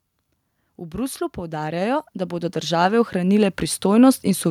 V Bruslju poudarjajo, da bodo države ohranile pristojnost in